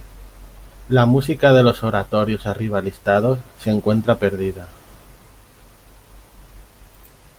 La música de los oratorios arriba listados se encuentra perdida.